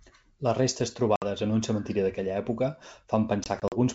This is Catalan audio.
Les restes trobades en un cementiri d'aquella època fan pensar que alguns